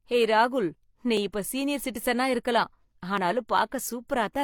ஏய் ராகுல், நீ இப்ப சீனியர் சிட்டிசனா இருக்கலாம், ஆனாலும் பார்க்க சூப்பராதான்